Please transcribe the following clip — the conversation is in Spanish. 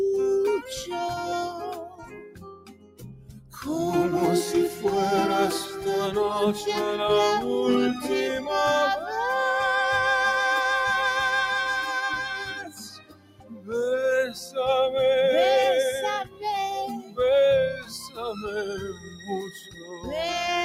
como si fuera esta noche la última vez. Bésame, bésame, bésame mucho.